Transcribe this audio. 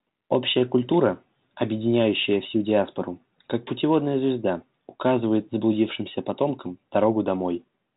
Общая культура, объединяющая всю диаспору, как путеводная звезда, указывает заблудившимся потомкам дорогу домой.